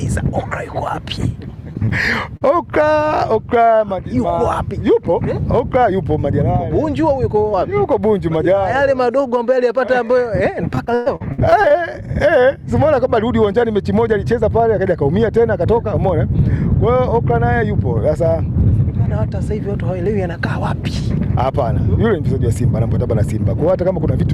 Okra yuko wapi? Okra, Okra yuko wapi? Yupo hmm? Okra, yupo Majalali. Bunju au yuko wapi? Yuko Bunju Majalali, yale madogo ambayo aliyapata eh. ambayo eh, mpaka leo eh, eh, simona kama alirudi uwanjani mechi moja alicheza pale akaja akaumia tena akatoka, umeona. Kwa hiyo Okra naye yupo sasa, hata sasa hivi watu hawaelewi anakaa wapi. Hapana, yule ni mchezaji wa Simba, anampata bana Simba. Kwa hiyo hata kama kuna vitu